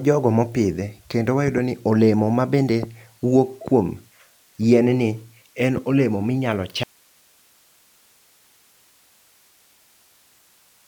jogo mopidhe, kendo wayudo ni olemo ma be wuok kuom yien ni en olemo minyalo cham